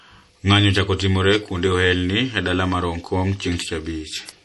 Ng`anyo ochako otimore kuonde ohelni e dala mar Hong Kong chieng Tich Abich,